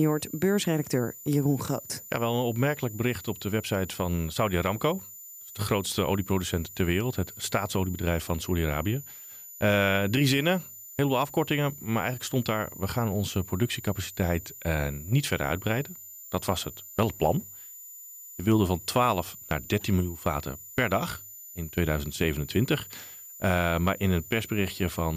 Je hoort beursredacteur Jeroen Groot. Ja, wel een opmerkelijk bericht op de website van Saudi Aramco. De grootste olieproducent ter wereld. Het staatsoliebedrijf van Saudi-Arabië. Eh, drie zinnen, heleboel afkortingen. Maar eigenlijk stond daar, we gaan onze productiecapaciteit eh, niet verder uitbreiden. Dat was het, wel het plan. We wilden van 12 naar 13 miljoen vaten per dag in 2027. Eh, maar in een persberichtje van